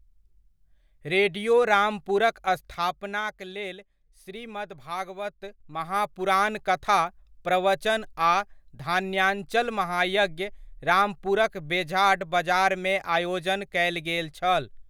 Radio रामपुरक स्थापनाक लेल श्रीमद् भागवत महापुराण कथा प्रवचन आ धान्यान् चल महायज्ञ रामपुरक बेझाड बजारमे आयोजन कयल गेल छल।